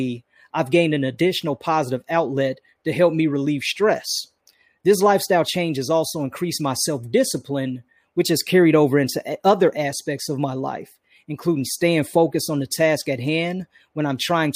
I've gained an additional positive outlet to help me relieve stress. This lifestyle change has also increased my self discipline, which has carried over into other aspects of my life, including staying focused on the task at hand when I'm trying